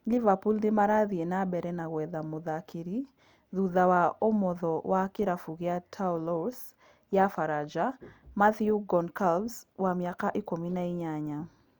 Liverpool nĩmarathiĩ na mbere na gwetha mũthakĩri thutha wa ũmotho wa kĩrabu gĩa Toulouse ya baranja Mathieu Goncalves, wa miaka ikùmi na inyanya.